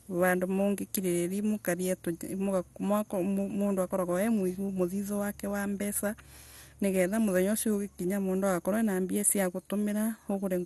vandu mungiikiriria. Mundu akoragwa emugu muthithu wake wa mbeca nigetha. Muthenya ucio nginya mundu agakorwa ena, mbia cia gutumira, ugure